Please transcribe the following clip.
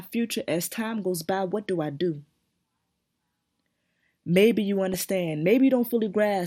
future. As time goes by, what do I do? Maybe you understand. Maybe you don't fully grasp